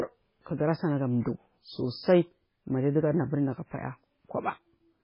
gara segana du sosai maja duga anu abur nagu apaya waba